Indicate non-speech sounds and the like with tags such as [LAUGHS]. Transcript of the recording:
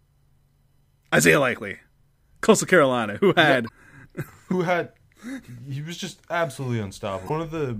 Isaiah Likely, Coastal Carolina, who had, yeah. [LAUGHS] who had, he was just absolutely unstoppable. One of the